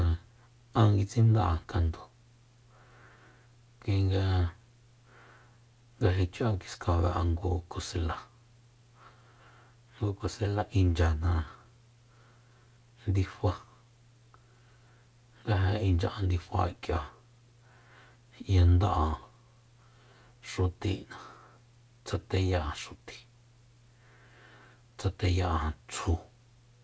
an kitsinda'an kandúu kuinga nga jichu'an kiskabe'an ngu kuseláa ngu kusel'aa inchyana ndifa nga ja inchya'an ndifa k'ia y'enda'an xuti'na tsateya'an xuti tsateya'an tsju